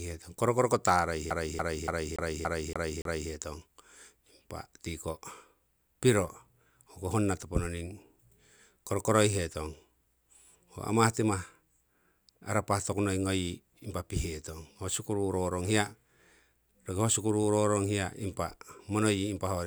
hetong korokorko taroihetong impa tiko piro ho honna topononing korokoroihetong ho amahtimah arapah toku noi ngoyi impa pihetong ho sikuru rorong hiya, roki ho sikuru rorong hiya monoyi impa